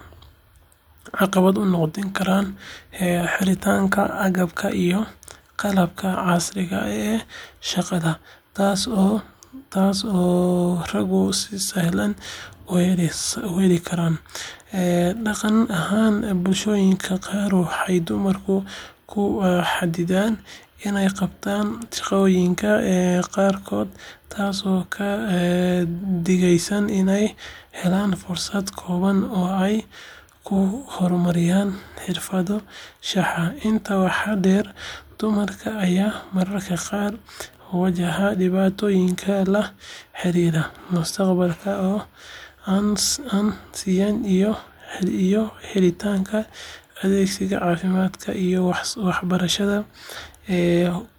caqabad ku noqon karta helitaanka agabka iyo qalabka casriga ah ee shaqada, taas oo raggu si sahlan u heli karaan. Dhaqan ahaan, bulshooyinka qaar waxay dumarka ku xaddidaan inay qabtaan shaqooyinka qaarkood, taasoo ka dhigaysa inay helaan fursado kooban oo ay ku hormariyaan xirfaddooda shaaha. Intaa waxaa dheer, dumarka ayaa mararka qaar wajahaya dhibaatooyin la xiriira mushaarka oo aan sinnayn iyo helitaanka adeegyada caafimaadka iyo waxbarashada ee